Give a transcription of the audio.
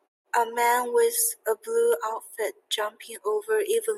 A man with a blue outfit jumping over evenly